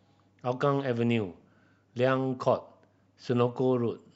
Hougang Avenue Liang Court Senoko Road